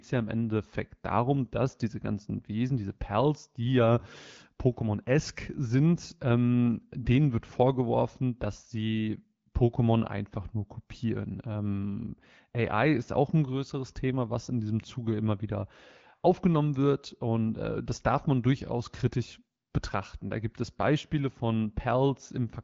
es ja im Endeffekt darum, dass diese ganzen Wesen, diese Perls, die ja Pokémon-esque sind, ähm, denen wird vorgeworfen, dass sie Pokémon einfach nur kopieren. Ähm, AI ist auch ein größeres Thema, was in diesem Zuge immer wieder aufgenommen wird und äh, das darf man durchaus kritisch betrachten. Da gibt es Beispiele von Pals im